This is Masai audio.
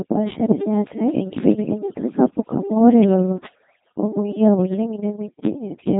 paashari neeta enkibelekenyata sapuk amu ore lelo oomweyiaa oleng nemetii esia